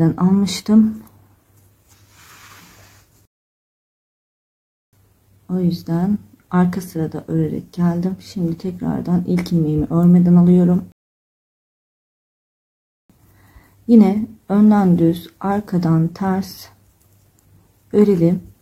almıştım. O yüzden arka sırada örerek geldim. Şimdi tekrardan ilk ilmeğimi örmeden alıyorum. Yine önden düz, arkadan ters örelim.